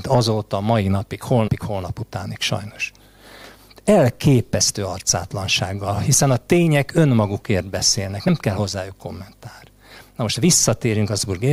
azóta mai napig, holnapig, holnap utánig sajnos. Elképesztő arcátlansággal, hiszen a tények önmagukért beszélnek, nem kell hozzájuk kommentár. Na most visszatérünk az Salzburg